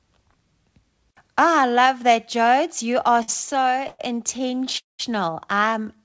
Oh, I love that, Jodes. You are so intentional. I'm